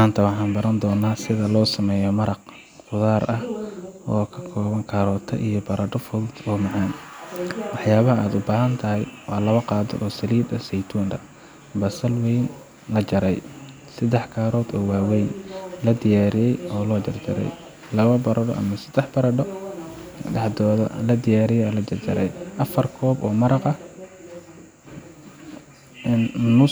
Maanta waxaan baran doonaa sida loo sameeyo maraq khudaar ah oo ka kooban karootada iyo baradho, oo fudud oo macaan. Waxyaabaha aad u baahan tahay labo qaado oo saliid saytuun ah basal weyn, la jarjaray sedax karootada waaweyn, la diiray oo la jarjaray labo baradho ama sedax baradho dhexdhexaad ah, la diiray oo la jarjaray afar koob oo maraq nus